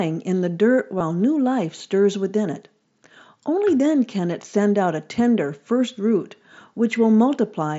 in the dirt while new life stirs within it. Only then can it send out a tender first root, which will multiply